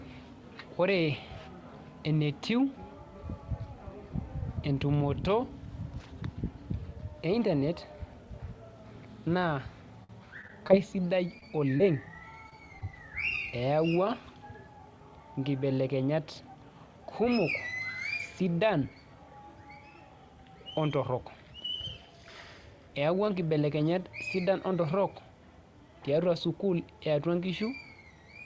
Ore enetiu entumoto e internet naa kaisidai oleng eyawua inkibelekenyat kumok sidan ontorrok eyawua inkibelekenyat sidan ontorrok tiatua sukuul eatua nkishu